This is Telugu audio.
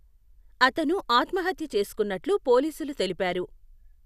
అతను ఆత్మహత్య చేసుకున్నట్లు పోలీసులు తెలిపారు.